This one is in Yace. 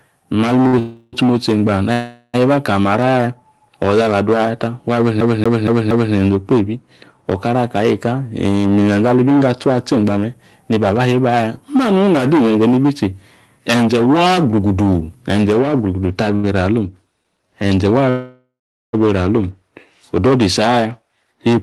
malimotsi motsi engba na heba kali maro aya. O̱izi ala dua yata wabi sri ize̱nze̱ okpeebi okara aka ayo̱ eka iminze̱nze̱ alibi inggo atsua atso engba me̱ nibaba heba aya. Ma nung ina adi inze̱nze̱ nibi tsi e̱nze̱ waa gbruguduu e̱nze̱ waa gbruguduu tabi iro alom. E̱nze waa abi iro alom. O̱do̱do̱ isi aya, epua